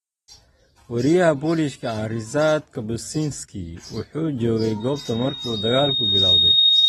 Wariyaha Polish-ka ah Ryszard Kapuscinski wuxuu joogay goobta markuu dagaalku bilowday.